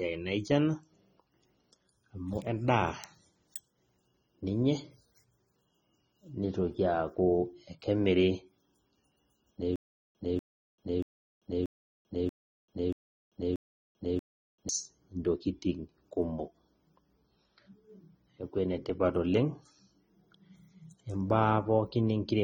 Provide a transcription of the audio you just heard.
naijo ena, amu endaa kendaa ninye, nitoki aku kemiri netumi intokiting kumok. Neeku enetipat oleng, imbaa pookin